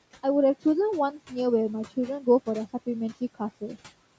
I would have chosen ones near where my children go for their supplementary classes